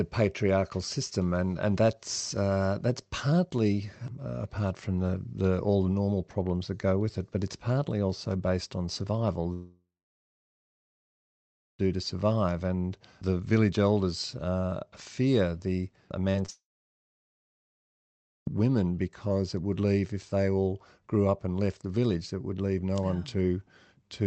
a patriarchal system, and and that's uh, that's partly uh, apart from the, the all the normal problems that go with it, but it's partly also based on survival. do to survive. And the village elders uh, fear the emancipation women because it would leave, if they all grew up and left the village, that would leave no yeah. one to to